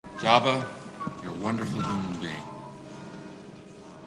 Java, you're a wonderful human being.